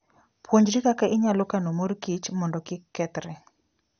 Puonjri kaka inyalo kano mor kich mondo kik kethre.